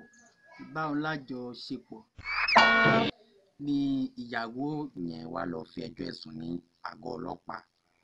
bá wọn lájọṣepọ̀ ni ìyàwó yẹn wá lọ́ọ́ fi ẹjọ́ ẹ̀ sùn ní àgọ́ ọlọ́pàá